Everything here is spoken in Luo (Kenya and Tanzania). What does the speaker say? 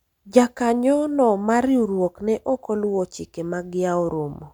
jakanyo no mar riwruok ne ok oluwo chike mag yawo romo